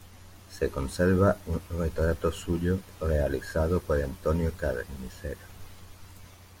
Se conserva un retrato suyo realizado por Antonio Carnicero.